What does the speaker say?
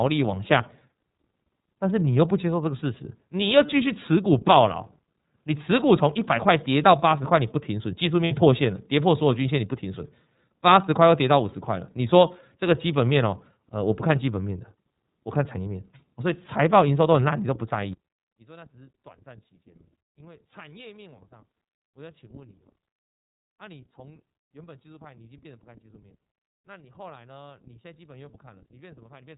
利往下。但是你又不接受这个事实，你又继续持股暴了。你持股从一百块跌到八十块，你不停损，技术面破线了，跌破所有均线，你不停损，八十块又跌到五十块了。你说这个基本面哦，呃，我不看基本面的，我看产业面。所以财报营收都很烂，你都不在意。你说那只是短暂期间，因为产业面往上，我要请问你哦，啊，你从原本技术派，你已经变得不看技术面，那你后来呢？你现在基本又不看了，你变什么派？你变